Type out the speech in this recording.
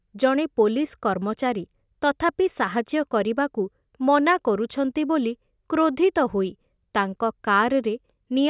ଜଣେ ପୋଲିସ୍‌ କର୍ମଚାରୀ ତଥାପି ସାହାଯ୍ୟ କରିବାକୁ ମନା କରୁଛନ୍ତି ବୋଲି କ୍ରୋଧିତ ହୋଇ, ତାଙ୍କ କାର୍‌ରେ ନିଆଁ